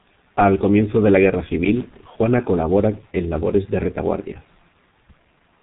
Al comienzo de la Guerra Civil, Juana colabora en labores de retaguardia.